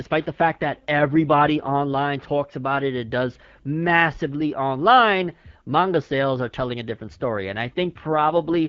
Despite the fact that everybody online talks about it, it does massively online manga sales are telling a different story. And I think probably